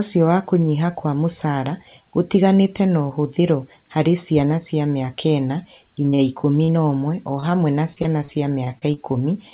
ũcio wa kũnyiha kwa mũcara gũtiganĩte nĩ ũhũthĩrĩtwo harĩ ciana cia mĩaka ĩna ngina ikũmi na ũmwe o hamwe na ciana cia mĩaka ikũmĩ